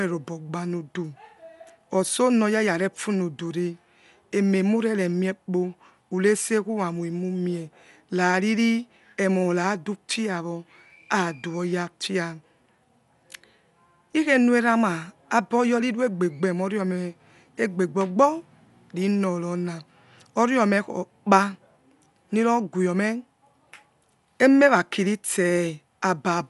moinobogbanudu otso aryarsrefuny daneemem reremiekpo urese kurami smumie raviti emoradufia wo aduoya fisikhenveramah aboyorinie gebe monorime egbebogborinorona oriome rapa nird ghome emerakiritse ababo